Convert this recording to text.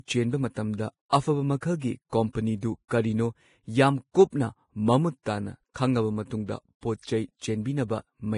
ꯆꯦꯟꯕ ꯃꯇꯝꯗ ꯑꯐꯕ ꯃꯈꯜꯒꯤ ꯀꯣꯝꯄꯅꯤꯗꯨ ꯀꯔꯤꯅꯣ ꯌꯥꯝ ꯀꯨꯞꯅ ꯃꯃꯨꯠ ꯇꯥꯅ ꯈꯪꯉꯕ ꯃꯇꯨꯡꯗ ꯄꯣꯠꯆꯩ ꯆꯦꯟꯕꯤꯅꯕ